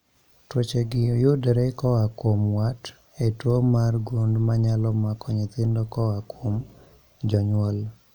Tuoche gi yudore koa kuom wat e tuo mar gund manyalo mako nyithindo koa kuom jonyuol